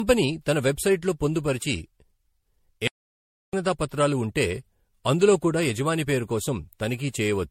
Company తన వెబ్సైట్లో పొందుపరచి కృతజ్ఞతాపత్రాలు ఉంటే అందులో కూడా యజమాని పేరు కోసం తనిఖీ చేయవచ్చు.